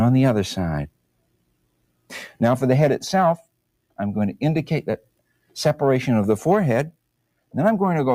on the other side. Now for the head itself, I'm going to indicate that separation of the forehead then I'm going to go